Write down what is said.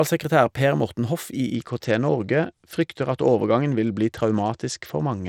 Generalsekretær Per Morten Hoff i IKT-Norge frykter at overgangen vil bli traumatisk for mange.